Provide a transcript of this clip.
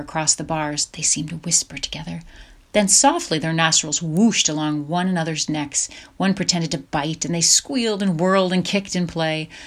across the bars. They seemed to whisper together. Then softly their nostrils whooshed along one another's necks. One pretended to bite, and they squealed and whirled and kicked in play.